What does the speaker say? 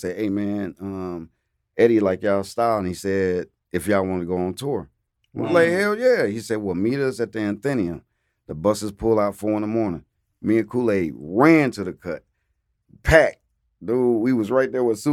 said, "Hey, man, um, Eddie like y'all style," and he said, "If y'all want to go on tour." We're like, hell yeah. He said, well, meet us at the Anthenium. The buses pull out four in the morning. Me and Kool Aid ran to the cut, packed. Dude, we was right there with